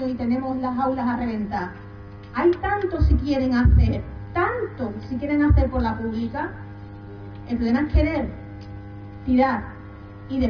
y tenemos las aulas a reventar. Hay tanto si quieren hacer, tanto si quieren hacer por la pública. El problema es querer, tirar. Y